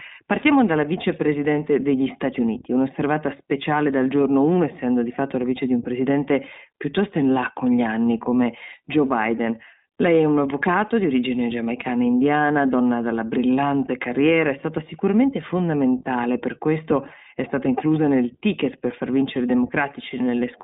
Partiamo dalla vicepresidente degli Stati Uniti, un'osservata speciale dal giorno 1, essendo di fatto la vice di un presidente piuttosto in là con gli anni come Joe Biden. Lei è un avvocato di origine giamaicana indiana, donna dalla brillante carriera, è stata sicuramente fondamentale, per questo è stata inclusa nel ticket per far vincere i democratici nelle